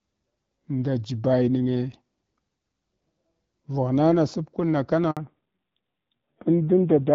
nda yibayinige vaghana sakuna kana an din